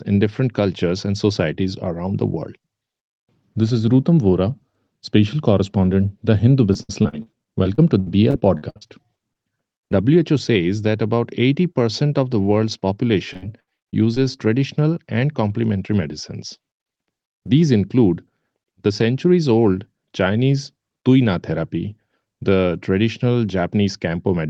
in different cultures and societies around the world. This is Rutam Vora, Special Correspondent, The Hindu Business Line. Welcome to the BL Podcast. WHO says that about 80% of the world's population uses traditional and complementary medicines. These include the centuries old Chinese Tuina therapy, the traditional Japanese Kampo